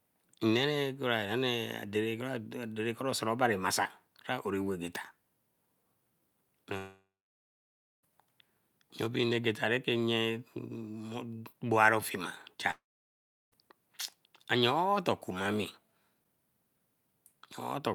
Nne ra kora dore kure osaro obari masn ar ore ewo gata bey nne geta ra nne gbora fima Ayotocuma. i